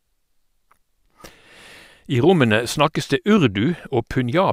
I rommene snakkes det urdu og punjabi.